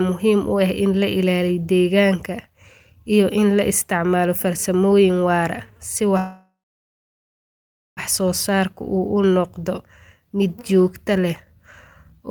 muhiim u eeh in lailaliyo deeganka iyo in laisticmalo farsamoyiin waar aah si waxsosarka u unoqdo mid jooqto leeh